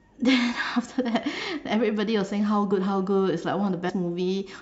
then after that everybody was saying like how good how good it's like one of the best movie